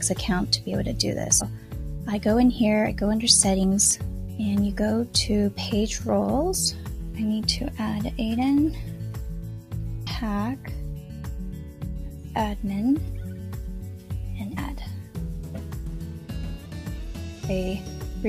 account to be able to do this. So I go in here, I go under settings and you go to page roles. I need to add Aiden Pak admin and add a